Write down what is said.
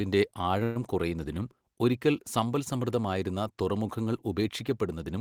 ആഴം കുറയുന്നതിനും ഒരിക്കൽ സമ്പൽസമൃദ്ധമായിരുന്ന തുറമുഖങ്ങൾ ഉപേക്ഷിക്കപ്പെടുന്നതിനും